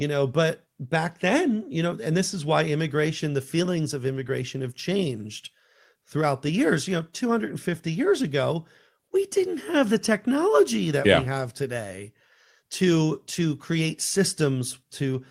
you know, but back then, you know, and this is why immigration, the feelings of immigration have changed throughout the years. You know, 250 years ago, we didn't have the technology that yeah. we have today to to create systems to